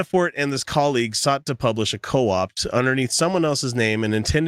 Manafort and his colleague sought to publish a co opt underneath someone else's name and intended